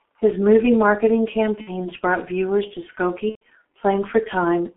His movie marketing campaigns brought viewers to "Skokie", "Playing for Time"